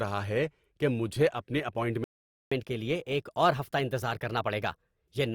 رہا ہے کہ مجھے اپنی اپائنٹمنٹ کے لیے ایک اور ہفتہ انتظار کرنا پڑے گا۔ یہ